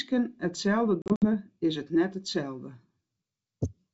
minsken itselde dogge, is it net itselde.